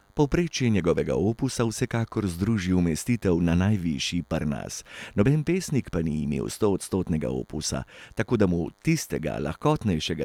Povprečje njegovega opusa vsekakor zdrži umestitev na najvišji Parnas, noben pesnik pa ni imel stoodstotnega opusa, tako da mu tistega lahkotnejšega